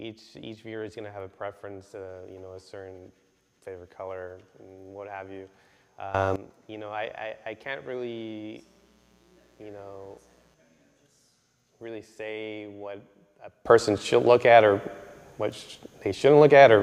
each each viewer is going to have a preference, uh, you know, a certain favorite color and what have you. Um, you know, I, I, I, can't really, you know, really say what a person should look at or what sh they shouldn't look at or